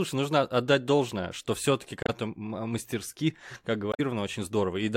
слушай, нужно отдать должное, что все-таки, снято а, мастерски, как говорится, срежиссировано очень здорово. И